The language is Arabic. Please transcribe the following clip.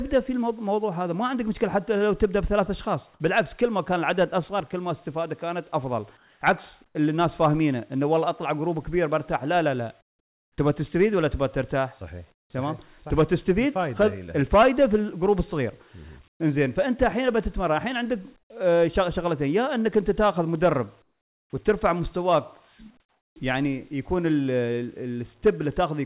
ابدا في الموضوع هذا ما عندك مشكله حتى لو تبدا بثلاث اشخاص بالعكس كل ما كان العدد اصغر كل ما الاستفاده كانت افضل عكس اللي الناس فاهمينه انه والله اطلع جروب كبير برتاح لا لا لا تبغى تستفيد ولا تبغى ترتاح صحيح تمام تبغى تستفيد الفائده, خذ الفائدة في الجروب الصغير مم. انزين فانت الحين بتتمرن الحين عندك آه، شغلتين يا انك انت تاخذ مدرب وترفع مستواك يعني يكون الستب اللي تاخذه